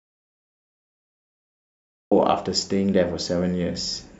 go after staying there for Seven years